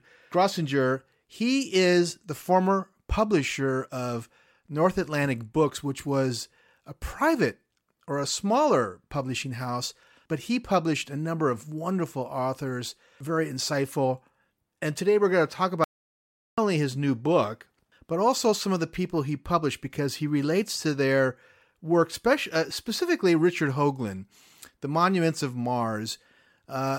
Grossinger. He is the former publisher of North Atlantic Books, which was a private or a smaller publishing house, but he published a number of wonderful authors, very insightful. And today we're going to talk about only his new book, but also some of the people he published because he relates to their work, speci- uh, specifically Richard Hoagland, The Monuments of Mars. Uh,